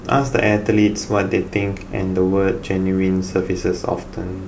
ask the athletes what they think and the word genuine surfaces often